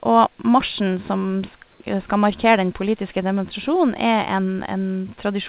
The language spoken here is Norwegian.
Og marsjen som sk skal markere den politiske demonstrasjonen, er en en